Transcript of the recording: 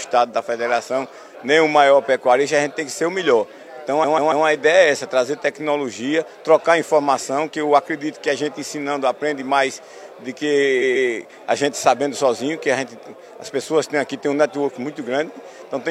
estado da federação, nem o maior pecuarista, a gente tem que ser o melhor. Então a ideia é essa, trazer tecnologia, trocar informação, que eu acredito que a gente ensinando aprende mais do que a gente sabendo sozinho, que a gente, as pessoas têm aqui têm um network muito grande. Então tem